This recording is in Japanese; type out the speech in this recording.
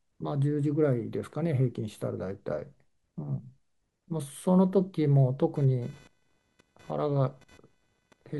まあ10時ぐらいですかね、平均したら大体。うん。まあ、その時も特に腹が減